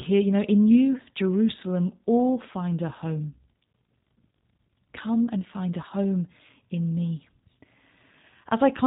hear, you know, in you, Jerusalem, all find a home. Come and find a home in me. As I